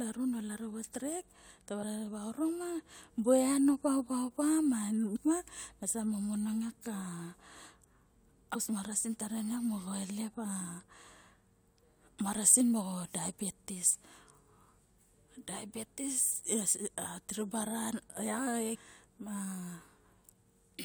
larung o lara vat rek taba orong ma na bu evan opaopa ma ningin vak ma nasa momonong vak ka gunon marasin tava ilep marasin moxa daibitis daibitis dira ba ra vak ma